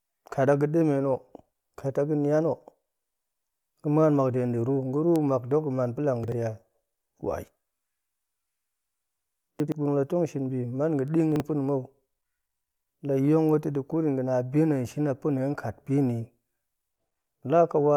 Kat a ga̱ ɗemen o, kat a ga̱nian o, ga̱ma̱an mak de da̱ ruu, nga̱ ruu nmak dok ga̱ man pa̱ lang ga̱de a, kwai, dip gurum latong shin bi man ga̱ ɗing ni pa̱na̱ mou, layong ga̱ ta̱ la da̱ kut yin ga̱na bina̱ hen shin a pa̱na̱ hen kat bina̱ i, la a ƙawar